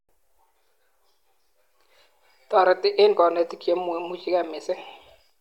Torete eng konetik chemaimuchke mising